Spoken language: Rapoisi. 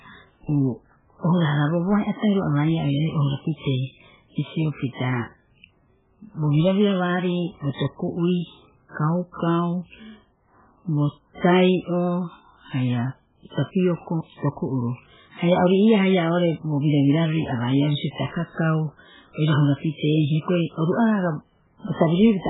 o huraboroo boahe'a tahiro a baia oiraarei o hurapitee, bisio pita bo birabira baarii bo toku'ui kaukau, bo tai'o haia tapioko toku'uro haia ori'ii'a haia bo birabirarori a baia bisio pita kakau oira hurapitee. Hioko'i oru agaa aga bo tabirrori pita